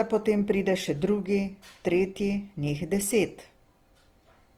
potem pride še drugi, tretji, njih deset.